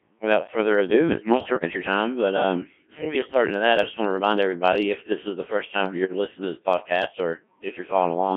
without further ado, it's Monster Rancher time. But um, before we get started in that, I just want to remind everybody if this is the first time you're listening to this podcast or if you're following along,